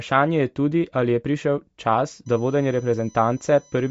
Vprašanje je tudi, ali je prišel čas, da vodenje reprezentance prvič